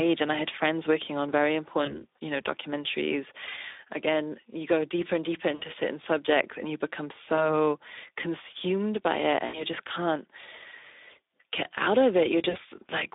rage and i had friends working on very important you know documentaries again you go deeper and deeper into certain subjects and you become so consumed by it just can't get out of it you're just like